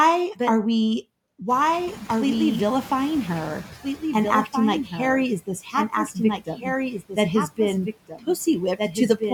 But why are we completely vilifying her and acting like Harry is this hapless victim that has been pussy whipped to the point